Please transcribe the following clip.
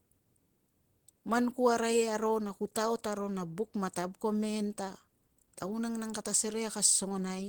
Man ku arai aro na ku taot aro na buk matav ko mengen ta taun ang nang kata serei na ka songo na